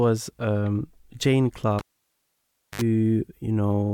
was um, Jane Clark, who you know